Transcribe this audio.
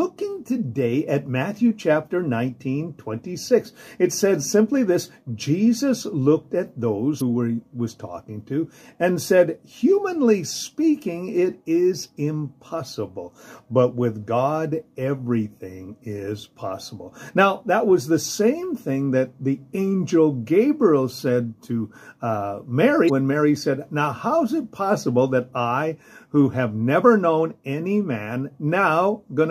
looking today at Matthew chapter 19, 26. It said simply this, Jesus looked at those who were was talking to and said, humanly speaking, it is impossible, but with God, everything is possible. Now, that was the same thing that the angel Gabriel said said to uh, Mary when Mary said, Now, how's it possible that I, who have never known any man, now going